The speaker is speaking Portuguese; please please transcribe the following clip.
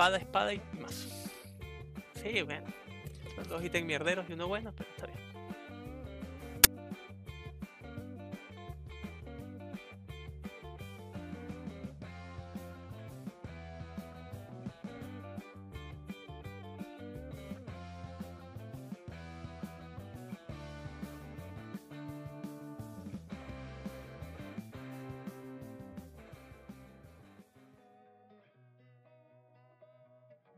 espada, espada y más. Sí, bueno. Son dos ítems mierderos y uno bueno, pero está bien.